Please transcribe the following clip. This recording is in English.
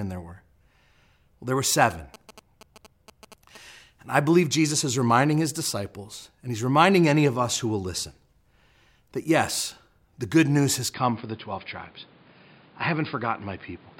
there were? Well, there were seven. And I believe Jesus is reminding his disciples, and he's reminding any of us who will listen, that yes, the good news has come for the 12 tribes. I haven't forgotten my people.